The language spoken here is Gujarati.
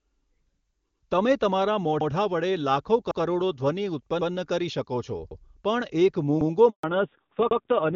તમે તમારા મોઢા વડે લાખો કરોડો ધ્વનિ ઉત્પન્ન કરી શકો છો પણ એક મૂંગો માણસ ફક્ત અને ફક્ત